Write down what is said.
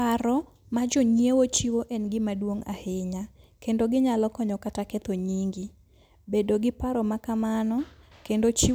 Paro ma jonyiewo chiwo en gima duong' ahinya, kendo ginyalo konyo kata ketho nyingi. Bedo gi paro ma kamano kendo chiwo